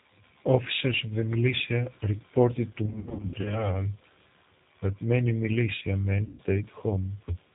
Officers of the militia reported to Montreal, but many militia men stayed home.